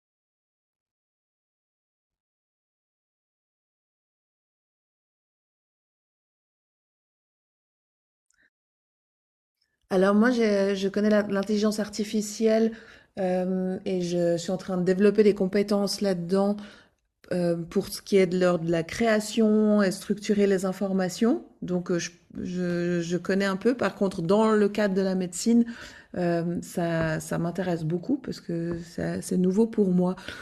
Alors moi, j'ai je connais l'in l'intelligence artificielle, hem et je suis en train de développer des compétences là-dedans. Heu, pour ce qui est de l'ordre de la création et structurer les informations, donc heu, je je je connais un peu. Par contre, dans le cadre de la médecine, hem, ça ça m'intéresse beaucoup parce que c'est nouveau pour moi.